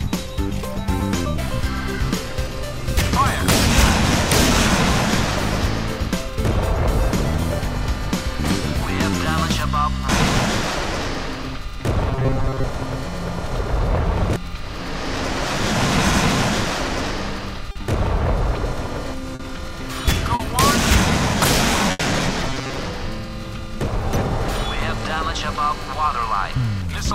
Missiles